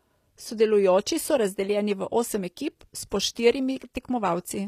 Sodelujoči so razdeljeni v osem ekip s po štirimi tekmovalci.